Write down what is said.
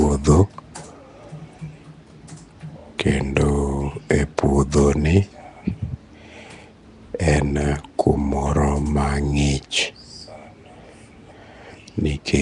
puodho kendo e puodhoni en kumoro mang'ich nikech